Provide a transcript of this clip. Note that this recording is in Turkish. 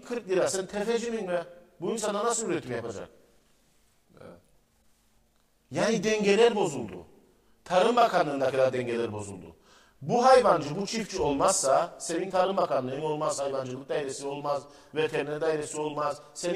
1040 lira. Sen tefeci min be? Bu insana nasıl üretim yapacak? Evet. Yani dengeler bozuldu. Tarım Bakanlığı'ndaki de dengeler bozuldu. Bu hayvancı, bu çiftçi olmazsa senin Tarım Bakanlığın olmaz, hayvancılık dairesi olmaz, veteriner dairesi olmaz, senin